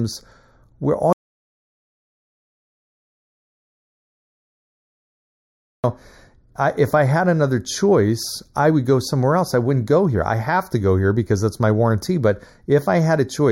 where all Now, I, if I had another choice, I would go somewhere else. I wouldn't go here. I have to go here because that's my warranty. But if I had a choice,